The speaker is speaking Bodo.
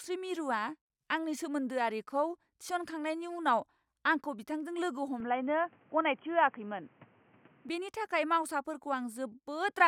मिरुआ आंनि सोमोन्दोआरिखौ थिसनखांनायनि उनाव आंखौ बिथांजों लोगो हमलायनो गनायथि होआखैमोन। बेनि थाखाय मावसाफोरखौ आं जोबोद